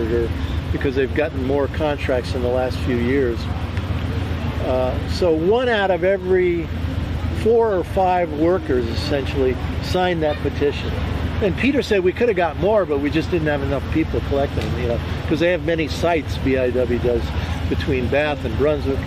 or because they've gotten more contracts in the last few years. Uh, so one out of every four or five workers essentially signed that petition. And Peter said we could have got more, but we just didn't have enough people collecting them, you know, because they have many sites BIW does between Bath and Brunswick